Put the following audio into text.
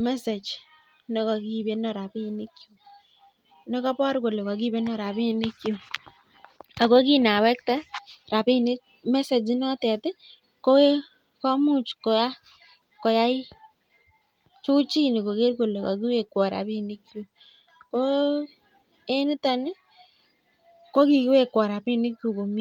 (message) neibaruu ko eng nitok kikiwekwo rabinik chuk komii